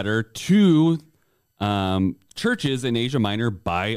letter to um, churches in Asia Minor by